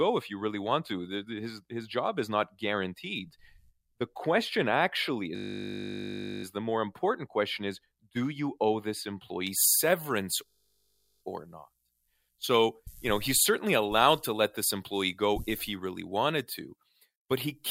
go if you really want to. his his job is not guaranteed. The question actually is the more important question is do you owe this employee severance or not? So, you know, he's certainly allowed to let this employee go if he really wanted to, but he can't let the employee go,